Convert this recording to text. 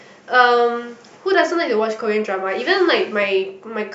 um who doesn't like to watch Korean drama even like my my